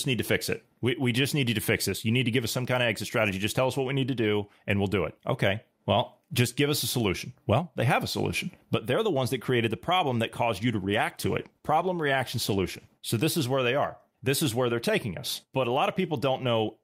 need to fix it we, we just need you to fix this. You need to give us some kind of exit strategy. Just tell us what we need to do and we'll do it. Okay. Well, just give us a solution. Well, they have a solution, but they're the ones that created the problem that caused you to react to it. Problem, reaction, solution. So this is where they are. This is where they're taking us. But a lot of people don't know